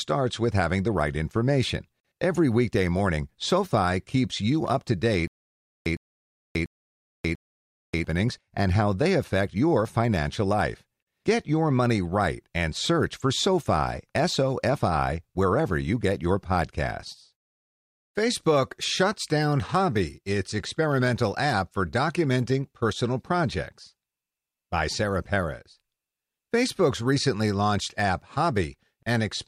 starts with having the right information. Every weekday morning, SoFi keeps you up to date happenings, and how they affect your financial life. Get your money right and search for SoFi, S O F I, wherever you get your podcasts. Facebook shuts down Hobbi, its experimental app for documenting personal projects. By Sarah Perez. Facebook's recently launched app Hobbi, an